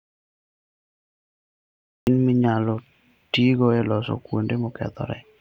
minyalo tigo e loso kuonde mokethore.